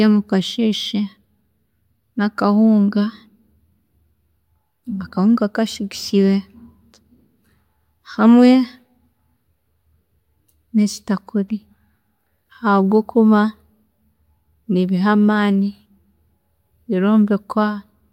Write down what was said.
mukasheeshe nakahunga, akahunga kashigishire hamwe nekitakuri habwokuba nibiha amaani, birombeka